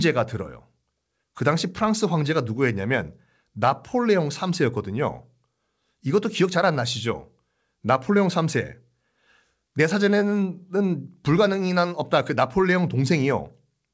들어요. 그 당시 프랑스 황제가 누구였냐면 나폴레옹 3세였거든요. 이것도 기억 잘 안 나시죠? 나폴레옹 3세. 내 사전에는 불가능이 난 없다. 그 나폴레옹 동생이요.